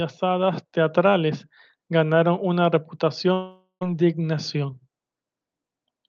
payasadas teatrales ganaron una reputación "indignación".